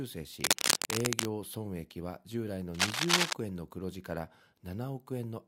正し、営業損益は従来の20億円の黒字から7億円の